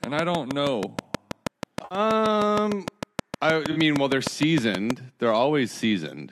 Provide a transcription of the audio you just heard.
and I don't know. Um, I mean, well, they're seasoned. They're always seasoned,